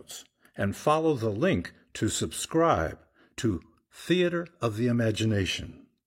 notes and follow the link to subscribe to Theater of the Imagination.